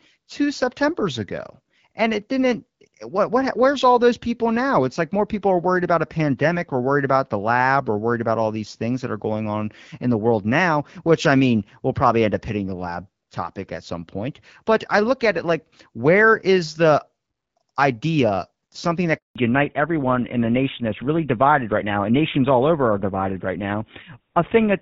two septembers ago and it didn't eh, what what where's all those people now it's like more people are worried about a pandemic or worried about the lab or worried about all these things that are going on in the world now which i mean we'll probably end up hitting the lab topic at some point. But I look at it like where is the idea, something that unite everyone in a nation that's really divided right now, and nations all over are divided right now, a thing that